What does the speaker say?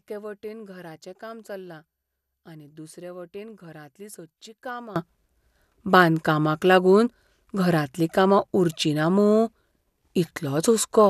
एके वटेन घराचें काम चल्लां आनी दुसरे वटेन घरांतलीं सदचीं कामां. बांदकामाक लागून घरांतलीं कामां उरचिना मूं इतलोच हुस्को.